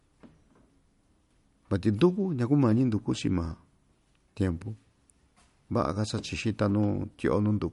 vatyi ndukú ñakumañi nduku chii ma tiempu va'a‑ka chachi xita nuu tyi'o nuu nduku